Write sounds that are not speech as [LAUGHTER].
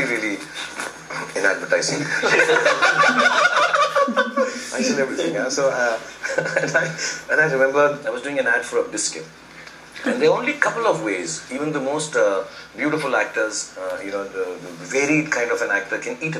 really in advertising. [LAUGHS] I sell everything. Yeah? So, uh, [LAUGHS] and, I, and I remember I was doing an ad for a biscuit there are only a couple of ways. Even the most uh, beautiful actors, uh, you know, the, the, varied kind of an actor can eat a